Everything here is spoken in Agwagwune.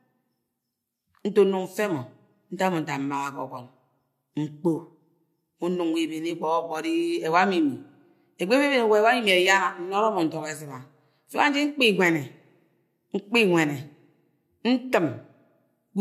nda unuk mfe mo nda mo nda mbuga ga ogon nkpo unuk nwe ebene gbogbori ewa mo imi mfi nwa nji nkpa inwene nkpa inwene ntim ga